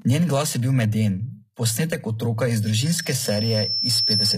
Njen glas je bil meden, posnetek otroka iz družinske serije iz petdesetih.